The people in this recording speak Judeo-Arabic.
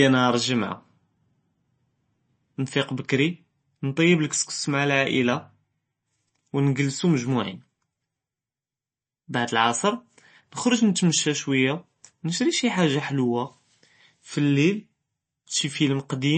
נהאר לְגְ׳מְעָה, נְפִיק בְּכְּרִי נְטַיֵּבּ כְּסכְּסו מעא לעאִילָה, ו נְגְ׳לְסו מְגְ׳מְעִין. בְּעְד לְעַצְר נְחוּרְג נְתְמַשָׁא שׁוִויא נִשְׁרִי שִׁי חָאגָה חְלוָּה, פְלִיל נְשוּף פִילְם קדִים